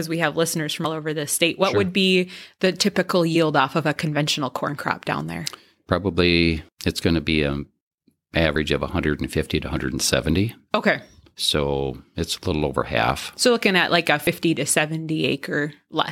we have listeners from all over the state, what sure. would be the typical yield off of a conventional corn crop down there? Probably it's going to be an average of 150 to 170. Okay. So it's a little over half. So looking at like a 50 to 70 acre